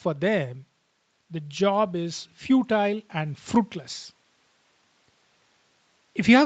for them, the job is futile and fruitless. If you have